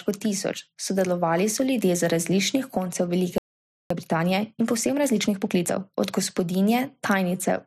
kot tisoč, sodelovali so ljudje z različnih koncev Velike Britanije in povsem različnih poklicev, od gospodinje, tajnice,